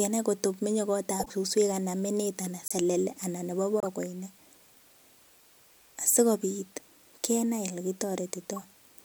kenai kotko menyei koot ap suswek anan menet anan selele anan nebo pakoinik asikopit kenai olekitoretitoi